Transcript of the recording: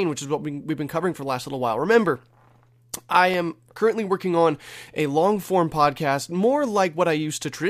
which is what we, we've been covering for the last little while. Remember, I am currently working on a long form podcast, more like what I used to